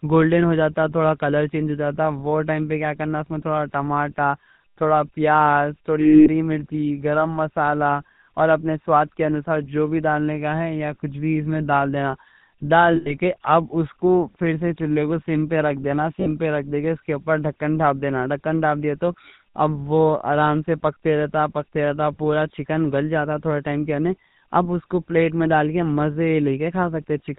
گولڈن ہو جاتا، تھوڑا کلر چینج ہو جاتا۔ وہ ٹائم پہ کیا کرنا، اس میں تھوڑا ٹماٹا، تھوڑا پیاز، تھوڑی ہری مرچی، گرم مسالہ اور اپنے سواد کے انسار جو بھی ڈالنے کا ہے یا کچھ بھی اس میں ڈال دینا۔ ڈال کے اب اس کو پھر سے چولے کو سم پہ رکھ دینا۔ پہ رکھ دی کے اس کے اوپر ڈھکن ڈھاپ دینا۔ ڈھکن ڈھاپ دیے تو اب وہ آرام سے پکتے رہتا، پکتے رہتا، پورا چکن گل جاتا، تھوڑا ٹائم کیا نہیں۔ اب اس کو پلیٹ میں ڈال کے مزے لے کے کھا سکتے